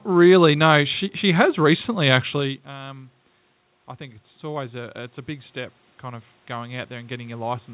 really. No, she she has recently actually. Um, I think it's always a it's a big step, kind of going out there and getting your license done,